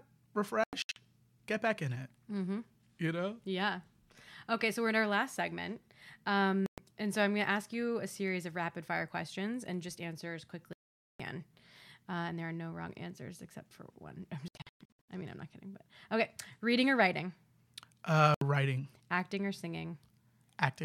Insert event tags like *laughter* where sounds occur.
refresh, get back in it. Mm-hmm. You know. Yeah. Okay, so we're in our last segment, um, and so I'm going to ask you a series of rapid fire questions and just answer as quickly can. Uh, and there are no wrong answers except for one. *laughs* I'm just kidding. I mean, I'm not kidding, but okay. Reading or writing? Uh, writing. Acting or singing? Acting.